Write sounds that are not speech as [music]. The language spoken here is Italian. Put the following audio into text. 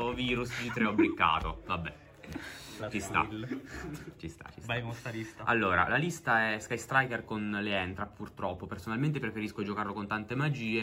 [laughs] virus, G3 ho briccato, vabbè. ci sta. ci sta, ci sta. Vai con sta lista. Allora, la lista è Sky Striker con le Entrap, purtroppo. Personalmente preferisco giocarlo con tante magie,